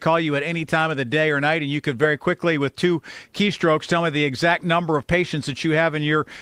call you at any time of the day or night, and you could very quickly, with two keystrokes, tell me the exact number of patients that you have in your